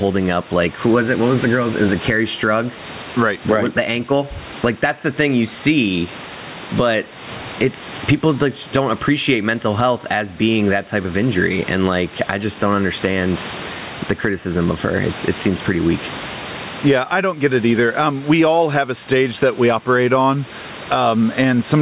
holding up. Like who was it? What was the girls? It was a Kerri Strug, right? Right. With the ankle. Like that's the thing you see, but it's people just don't appreciate mental health as being that type of injury, and like I just don't understand the criticism of her. It's it seems pretty weak yeah, I don't get it either. Um, we all have a stage that we operate on. Um, and